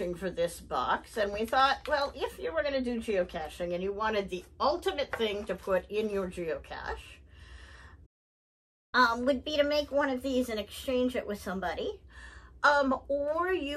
for this box. And we thought, well, if you were going to do geocaching and you wanted the ultimate thing to put in your geocache, um, would be to make one of these and exchange it with somebody. Um, or you